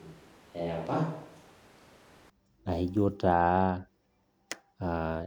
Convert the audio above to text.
e opa, naijo taa